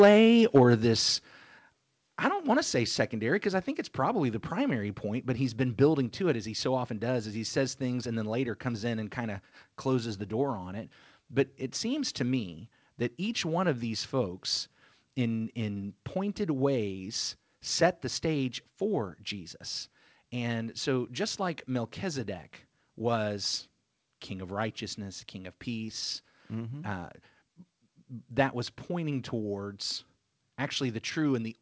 overlay or this I don't want to say secondary because I think it's probably the primary point, but he's been building to it as he so often does, as he says things and then later comes in and kind of closes the door on it. But it seems to me that each one of these folks, in, in pointed ways, set the stage for Jesus. And so, just like Melchizedek was king of righteousness, king of peace, mm-hmm. uh, that was pointing towards actually the true and the